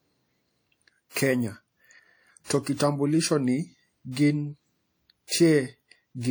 Kenya. To kitambulisho ni, gintie